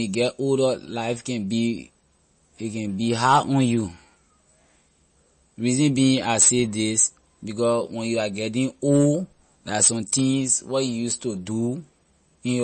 you get older life can be a can be hard on you reason being I say this because when you are getting old la somethings where you use to do in